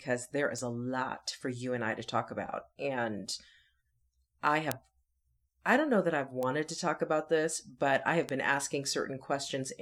because there is a lot for you and I to talk about. And I have, I don't know that I've wanted to talk about this, but I have been asking certain questions in